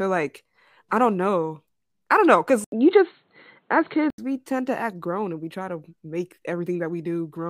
feel like I don't know. I don't know because you just as kids we tend to act grown and we try to make everything that we do grown